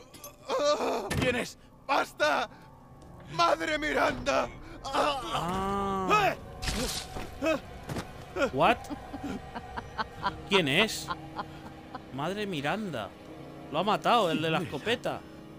¿Quién es? ¡Basta! ¡Madre Miranda! Ah. ¡Eh! ¿What? ¿Quién es? Madre Miranda. Lo ha matado, el de la escopeta.